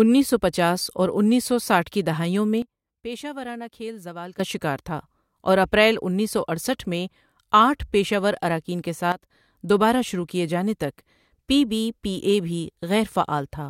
انیس سو پچاس اور انیس سو ساٹھ کی دہائیوں میں پیشہ ورانہ کھیل زوال کا شکار تھا اور اپریل انیس سو اڑسٹھ میں آٹھ پیشہ ور اراکین کے ساتھ دوبارہ شروع کیے جانے تک پی بی پی اے بھی غیر فعال تھا۔